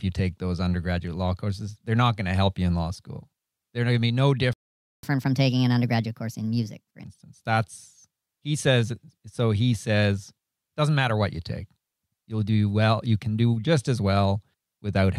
you take those undergraduate law courses. They're not going to help you in law school. They're going to be no different from taking an undergraduate course in music, for instance. That's he says. So he says, doesn't matter what you take, you'll do well. You can do just as well without